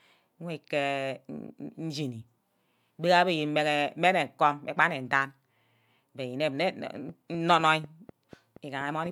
nwe ke nshini, gbage ami imege mmene nko ago akpa mme nne nkum oven inep nne nnoi-noi igaha amon